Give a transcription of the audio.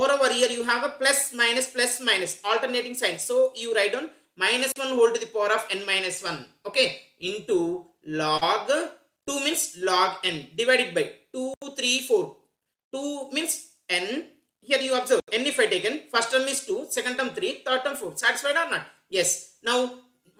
Moreover here you have a plus minus plus minus alternating sign. So you write on minus 1 whole to the power of n minus 1. Okay. Into log 2 means log n divided by 2, 3, 4. 2 means n here you observe n if I taken, first term is 2, second term 3, third term 4. Satisfied or not? Yes. Now,